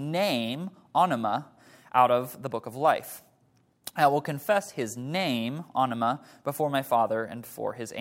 name, onoma, out of the book of life. I will confess his name, onoma, before my Father and before his